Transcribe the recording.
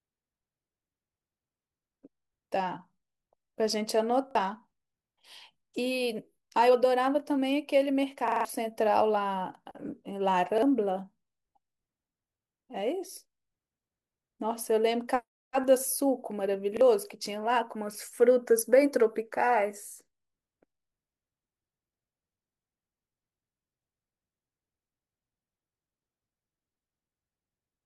Tá, pra gente anotar. E aí eu adorava também aquele mercado central lá, eh, lá Rambla, é isso? Nossa, eu lembro ca- cada suco maravilhoso que tinha lá, com umas frutas bem tropicais.